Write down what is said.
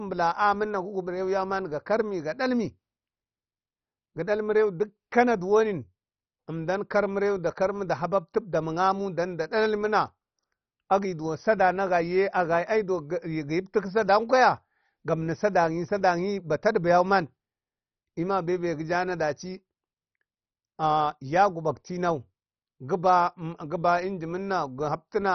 tumbula amin na gugubu rewunna geki ga kalmi ga dalmi gu dalmi rawuna dukka na duwan emdan kalmu rewuda kalma da kalma da hahaptu abdan amin dan da dalalmuna agi duwo sadana agayye agaya ai duwan yayaptak sadankwaya gami sadanyi sadanyi batadba yauma yima bebe gija na daci aah ya guba tinau giba ejimina ga haptina